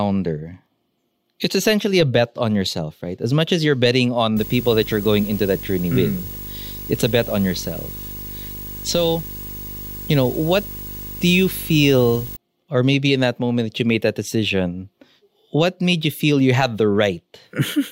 founder, it's essentially a bet on yourself, right? As much as you're betting on the people that you're going into that journey mm. with, it's a bet on yourself. So, you know, what do you feel, or maybe in that moment that you made that decision, what made you feel you had the right